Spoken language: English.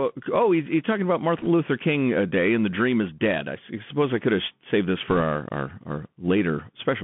oh, oh he's, he's, talking about Martin Luther King uh, Day and the dream is dead. I suppose I could have saved this for our, our, our later special